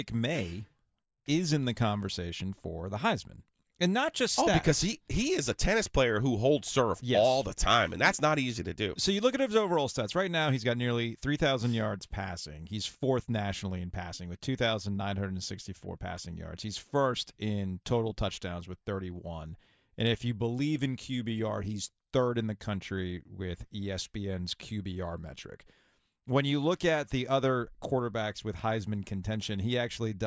Maye is in the conversation for the Heisman and not just oh, because he he is a tennis player who holds serve yes. all the time, and that's not easy to do. So you look at his overall stats. Right now, he's got nearly three thousand yards passing. He's fourth nationally in passing with two thousand nine hundred and sixty-four passing yards. He's first in total touchdowns with thirty-one. And if you believe in QBR, he's third in the country with ESPN's QBR metric. When you look at the other quarterbacks with Heisman contention, he actually does